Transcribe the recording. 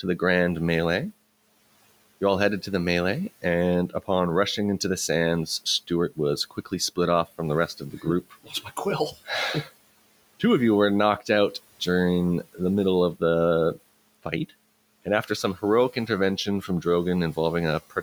the Grand Melee. You all headed to the melee, and upon rushing into the sands, Stewart was quickly split off from the rest of the group. Lost my quill. Two of you were knocked out during the middle of the fight. And after some heroic intervention from Drogan involving a